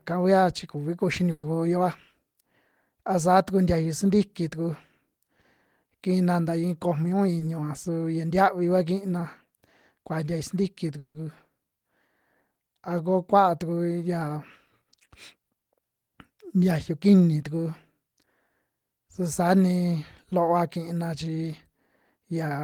kuya chi kuvi kuxi ntikuyoa, a saa tuku ntiayu sintiki tuku kiina nta ii komi, u'un, iñu'a su ya ntiavi vua kiina, kua'a ntayu sintiki tuku a ko kuaa tuku ya ntiayu kiini tuku su saa ni looa kina chi ya